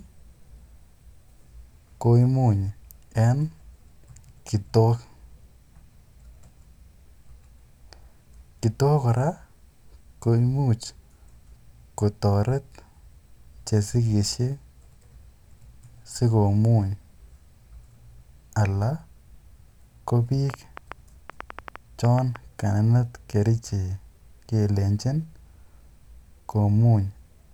komuny en kitok, kitok kora koimuch kotoret chesikishe sikomuny alaan ko biik chon kanenet kerichek kelenchin komuny